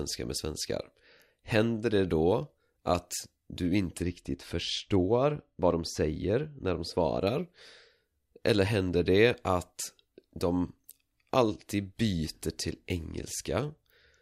svenska med svenskar händer det då att du inte riktigt förstår vad de säger när de svarar? Eller händer det att de alltid byter till engelska?